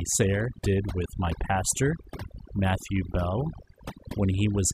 Sayre, did with my pastor, Matthew Bell, when he was